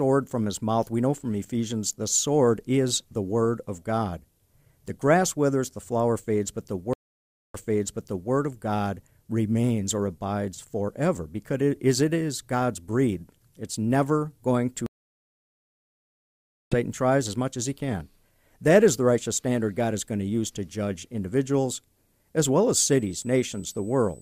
sword from his mouth. We know from Ephesians the sword is the Word of God. The grass withers, the flower fades, but the Word of God remains or abides forever because it is, it is God's breed. It's never going to Satan tries as much as he can. That is the righteous standard God is going to use to judge individuals as well as cities, nations, the world,